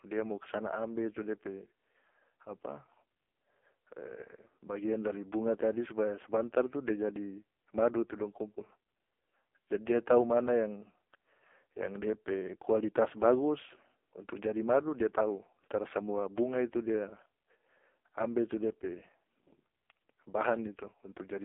dia mau kasana ambe itu depe apa bagian dari bunga tadi supaya sabantar tu dia jadi madu dong kumpul jadi dia tau mana yang yang dia pe kualitas bagus untuk jadi madu dia tau tara samua bunga itu dia ambe itu dia pe bahan itu untuk jadi